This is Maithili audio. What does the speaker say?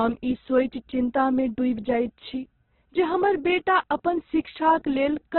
हम ई सोचि चिन्तामे डूबि जाइत छी जे हमर बेटा अपन शिक्षाक लेल